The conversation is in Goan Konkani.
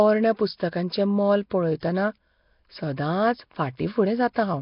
पोरण्या पुस्तकांचें मोल पळयतना सदांच फाटीं फुडें जातां हांव.